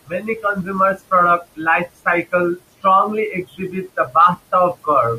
Many consumer product life cycles strongly exhibit the bathtub curve.